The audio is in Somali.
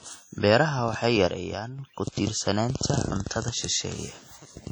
Beeraha Beeraha waxay yareeyaan ku tiirsanaanta cuntada shisheeye.